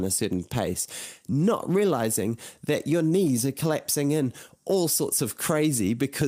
a certain pace not realizing that your knees are collapsing in all sorts of crazy because